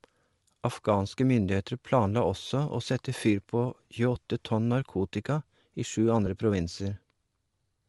Afghanske myndigheter planla også å sette fyr på 28 tonn narkotika i sju andre provinser.